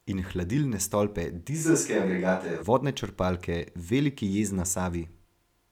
In hladilne stolpe, dizelske agregate, vodne črpalke, veliki jez na Savi ...